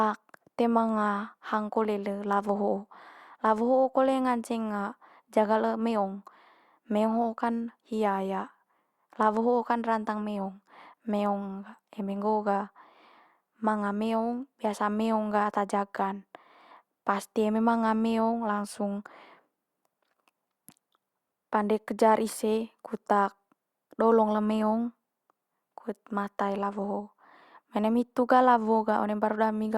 toe manga hang kole le lawo ho'o. Lawo ho'o kole nganceng jaga le meong. Meong ho kan hia lawo ho'o kan rantang meong, meong eme nggoo gah manga meong biasa meong ga ata jaga'n. Pasti eme manga meong langsung pande kejar ise kut dolong le meong kut mata i lawo ho'o. Mai one mai hitu gah lawo gah one mbaru dami